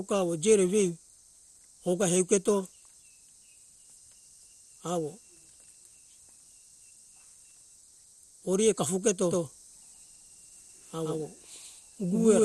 awo jere veu oga heiketo awo orioka fu keto awo guwera